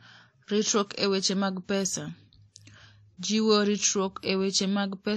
Ritruok e Weche mag Pesa: Jiwo ritruok e weche mag